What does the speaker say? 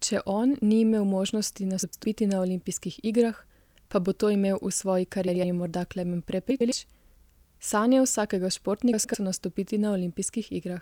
Če on ni imel možnosti nastopiti na olimpijskih igrah, pa bo to imel v svoji karieri morda Klemen Prepelič: 'Sanje vsakega športnika so nastopiti na olimpijskih igrah.